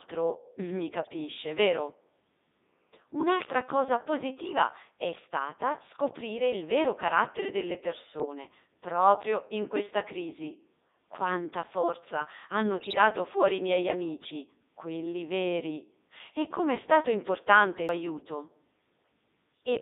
altro, mi capisce, vero? Un'altra cosa positiva è stata scoprire il vero carattere delle persone, proprio in questa crisi. Quanta forza hanno tirato fuori i miei amici, quelli veri, e come è stato importante il aiuto. E